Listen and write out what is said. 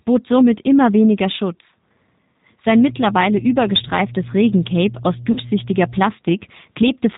bot somit immer weniger Schutz. Sein mittlerweile übergestreiftes Regencape aus durchsichtiger Plastik klebte